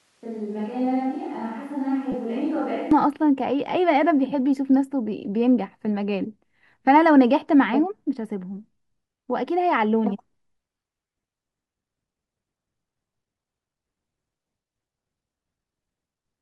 في المكان اللي أنا فيه أنا حاسة إن أنا هحبه لأن طبيعتنا أصلا كأي أي بني آدم بيحب يشوف نفسه بي... بينجح في المجال فأنا لو نجحت معاهم مش هسيبهم وأكيد هيعلوني